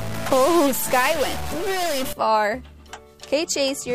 Oh, Skye went really far. Okay, Chase, you're